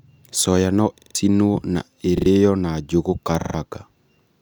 Soya no ĩcinwo na ireyo na njũgũ karanga